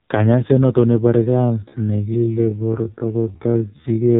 Konyoiset notok nebore kansa nekilile borto kotokyike